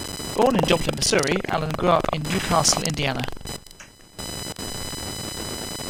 Born in Joplin, Missouri, Allen grew up in New Castle, Indiana.